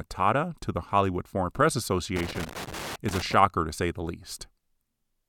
Matata to the Hollywood Foreign Press Association is a shocker to say the least.